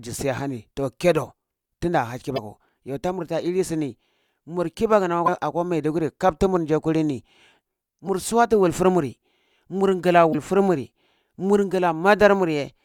zi si yahani to kedo tinda ha kibaku yo tamur ta ili sini mur kiba ku nam kwa akwa maiduguri kap tumar nji kulini mur suwati wultur muri mur ngla wulfur mur ngla madar muye